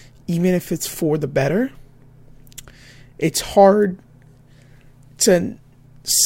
even if it's for the better. It's hard to